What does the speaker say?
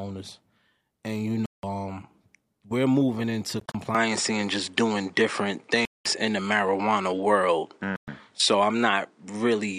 owners, and you know, um, we're moving into compliancy and just doing different things in the marijuana world. Mm. So I'm not really,